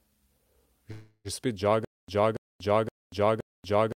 Že spet žagam,